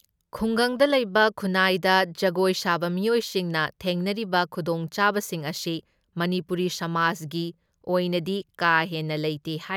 ꯈꯨꯡꯒꯪꯗ ꯂꯩꯕ ꯈꯨꯟꯅꯥꯏꯗ ꯖꯒꯣꯏ ꯁꯥꯕ ꯃꯤꯑꯣꯏꯁꯤꯡꯅ ꯊꯦꯡꯅꯔꯤꯕ ꯈꯨꯗꯣꯡꯆꯥꯕꯁꯤꯡ ꯑꯁꯤ ꯃꯅꯤꯄꯨꯔꯤ ꯁꯃꯥꯖꯒꯤ ꯑꯣꯏꯅꯗꯤ ꯀꯥ ꯍꯦꯟꯅ ꯂꯩꯇꯦ